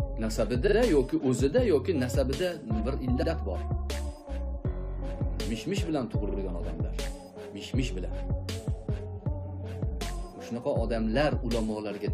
nasabida yoki o'zida yoki nasabida bir illat bor mish mish bilan tug'ilgan odamlar mish mish bilan shunaqa odamlar ulamolarga